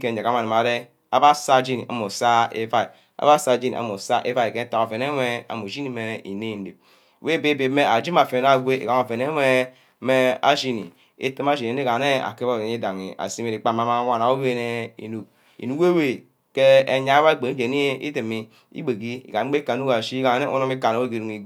kubor nigub abba gumah arem abba asah jeni ameh usag iuari, abba asah jeni ameh usah iuai ke ntack ouen enwe ameh ushinimah inep-inep weh ibib-ibib meh ajemeh afene ague igaha ouen enwe meh ashini itameh ashini meh yen akeb ouen idagi aseme ke ntack amah wan ayour gee inuck, inuck ewe ke eyai wor idimi, ibegi igam gba ikana ashiga nne unum kane good